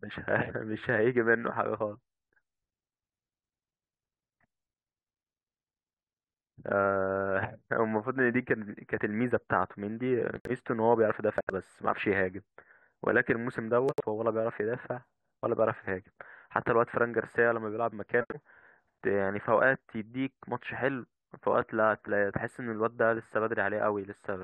مش ه... مش هيجي منه حاجه خالص آه، هو المفروض ان دي كان- كانت الميزه بتاعته مندي ميزته ان هو بيعرف يدافع بس ما بيعرفش يهاجم ولكن الموسم دوت هو ولا بيعرف يدافع ولا بيعرف يهاجم حتى الواد فران جارسيا لما بيلعب مكانه ت- يعني في اوقات يديك ماتش حلو في اوقات لا تلا- تحس ان الواد ده لسه بدري عليه قوي لسه